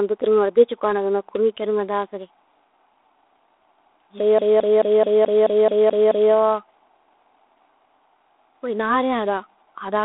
na duturug irdi cikoo na ginna kûri ciriŋa daasigi. Iyoo hûi ina ariya raa ara